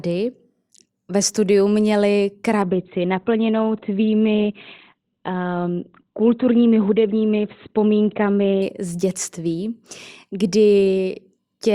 tady ve studiu měli krabici naplněnou tvými um, kulturními hudebními vzpomínkami z dětství, kdy